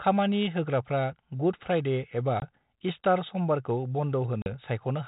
"खामानि होग्राफ्रा good Friday एबा ईस्टार समबारखौ बन्द होनो सायख'नो